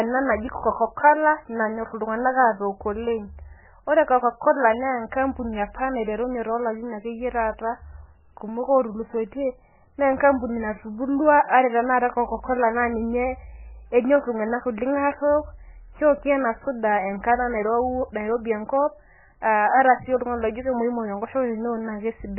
ena naji cocola nanyorr iltunganak atook oleng. ore cocola naa enkampuni apa naiterunye toolarin ake yie taata kumok otulusoitie .naa enkampuni natubulua ore tenakata cocola naa ninnye enyorr iltunganak oleng atook. keoki ena suda enkata nairowua we enkata nairobi enkop. ata si naji oltungani oikonji enkoshoke naa teneok naa kesidanu.